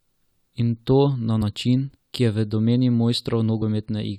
In to na način, ki je v domeni mojstrov nogometne